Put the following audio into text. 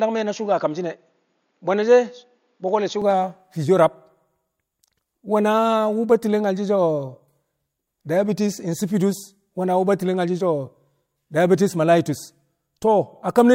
dangme̱ na sugar a kam shi̱ e̱ boneshe̱ boko sugar fiiso rab; we̱na wu̱ Battile nyal shi̱ so̱ diabetes insipidus, we̱na wu̱ Battile nyal shi̱ so̱ diabetes millites. To̱o̱ a kam ne̱